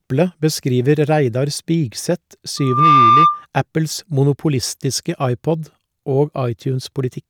eple" beskriver Reidar Spigseth 7. juli Apples monopolistiske iPod- og iTunes-politikk.